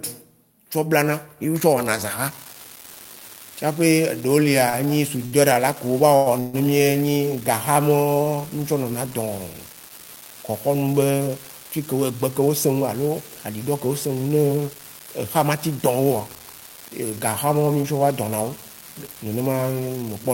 dzu tsɔ blana. Ye o tsɔ wɔna zãxa. Tsaƒe ɖewo li enyi, (soudeur à l'arc)wo va wɔ ne mi yea e nyi gaxa mao mi tsɔ nɔna dɔ̃ xɔxɔnu be fikewo egbe kewo sĩŋ alo aɖiɖɔ kewo sĩŋ ne exa ma teŋ dõ woa. Gaxa mawo mi tsɔ va siawo. nènè ma ye me kpɔna nua ema